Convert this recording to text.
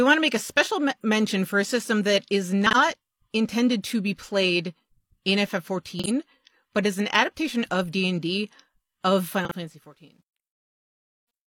want to make a special m- mention for a system that is not intended to be played in FF14, but is an adaptation of D&D of Final Fantasy 14. Yeah.